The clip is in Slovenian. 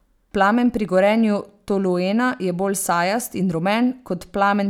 Plamen pri gorenju toluena je bolj sajast in rumen kot plamen